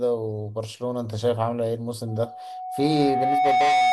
وبرشلونة انت شايف عاملة ايه الموسم ده في بالنسبة للدوري الانجليزي